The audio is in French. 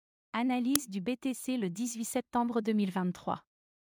Analyse du BTC le 18 septembre 2023.